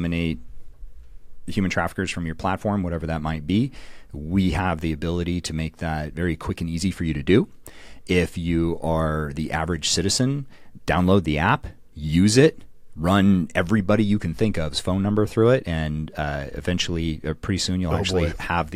eliminate human traffickers from your platform, whatever that might be, we have the ability to make that very quick and easy for you to do. If you are the average citizen, download the app, use it, run everybody you can think of's phone number through it, and uh, eventually, uh, pretty soon, you'll oh, actually boy. have